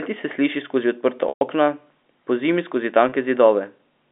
Poleti se sliši skozi odprta okna, pozimi skozi tanke zidove.